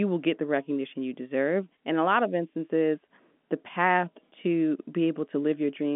will will get the recognition you deserve. In a lot of instances, the path to be able to live your dreams